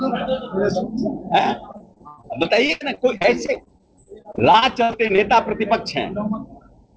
बताइएगा ना कोई ऐसे राह चलते नेता प्रतिपक्ष हैं